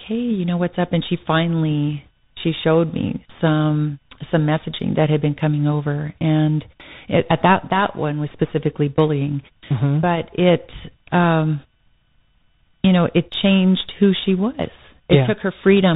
hey, you know what's up? And she finally she showed me some some messaging that had been coming over and it, at that that one was specifically bullying mm-hmm. but it um you know it changed who she was it yeah. took her freedom